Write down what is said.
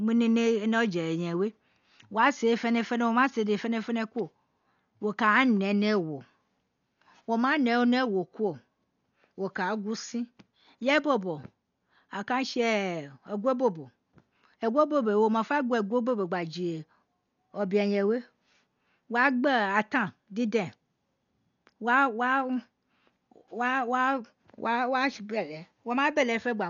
nina ni ọjẹ ẹyen we wá séé wo ma séé dede fẹnẹfẹnẹ kuro, wo ka a nẹẹ ni ewo wo ma re ni ewo kuro, wo ka a gun usin, ireye bọbọ a ka tse eyan obobo, eginobobo we wò ma fẹ gba eguobobo gba fe ofẹ we wo wa gba atan diden wa bẹlẹ wo ma fẹnẹ gba